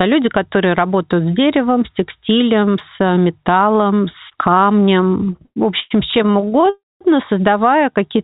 а люди, которые работают с деревом, с текстилем, с металлом, с камнем, в общем, с чем угодно, создавая какие-то